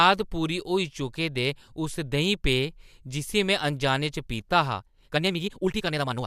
मियाद पूरी होई चुके दे उस देहीं-पेऽ, जिस्सी में अनजाने च पीता हा, कन्नै मिगी उल्टी करने दा मन होआ